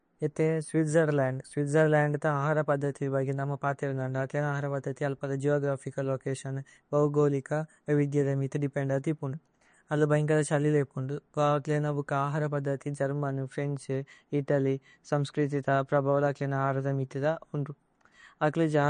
Switzerland Switzerland ത ആഹര പദ്ദഥി। ബഗി നമ പതി അരുനന്ദു ആകിലേന ആഹര। പദ്ദഥി അല്പദ ഗേഓഗ്രഫിച ലോചതിഓന। ബൌഗോലിക വ വിധ്യ ദമേ ഇത ദേപേന്ദതി। പുന്ദു അല്ലു ബൈന്ഗല ഛല്ലിലേ പുന്ദു ആകിലേന। ബുക ആഹര പദ്ദഥി ജര്മനു, ഫ്രേന്ഛ്, ഇതലി। സമ്സ്ക്രിതിത പ്രഭവദ് ആകിലേന ആഹര ദമേ। ഇത ദ ഉന്ദു ആകിലു